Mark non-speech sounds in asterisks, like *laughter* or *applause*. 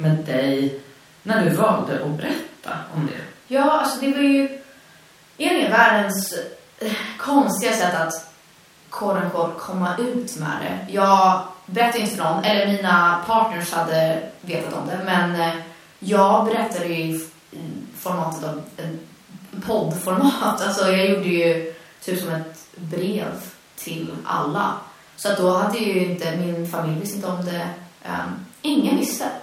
med dig när du valde att berätta om det? Ja, alltså det var ju egentligen världens eh, konstiga sätt att quote unquote, komma ut med det. Jag berättade inte för någon, eller mina partners hade vetat om det men eh, jag berättade ju i formatet av en poddformat. *laughs* Alltså jag gjorde ju typ som ett brev till alla. Så att då hade ju inte min familj visste inte om det. Um, ingen visste.